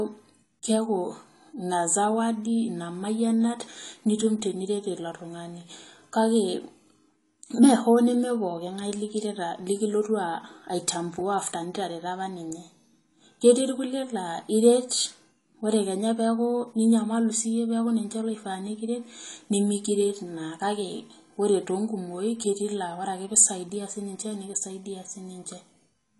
keeku ina sawadi keeku ina sawadi, ina mayianat nitum teniret ilo tung'ani kake mee hoo neme pookingae likiret likilotu aitambua after nitareto apa ninche ketii irkuliek laa iret ore kenya peeku ninyamalu siiyie peeku ninche loifaa nikiret nimikiret naa. kake ore te nkumoi ketii laa ore ake pee isadia sii ninche nikisaidia sii ninche.